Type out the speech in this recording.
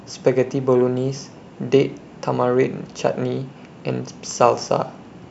Spaghetti Bolognese Date Tamarind Chutney and Salsa